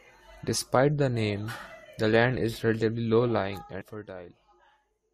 Despite the name, the land is relatively low-lying and fertile.